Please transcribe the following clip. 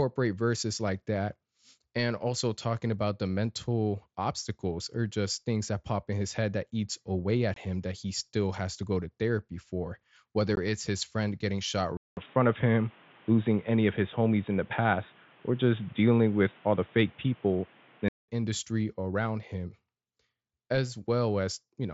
incorporate verses like that and also talking about the mental obstacles or just things that pop in his head that eats away at him that he still has to go to therapy for whether it's his friend getting shot right in front of him losing any of his homies in the past or just dealing with all the fake people in the industry around him as well as you know